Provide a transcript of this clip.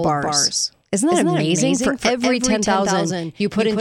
gold bars isn't that amazing? For every 10,000 you put